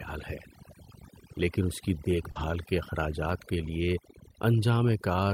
خیال ہے، لیکن اس کی دیکھ بھال کے اخراجات کے لیے انجام کار